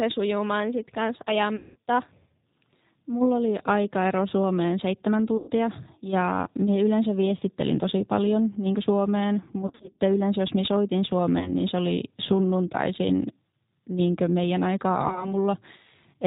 se sujumaan sitten kanssa ajan mittaan? Mulla oli aikaero Suomeen seitsemän tuntia ja minä yleensä viestittelin tosi paljon niin kuin Suomeen, mutta sitten yleensä jos minä soitin Suomeen, niin se oli sunnuntaisin niin kuin meidän aikaa aamulla,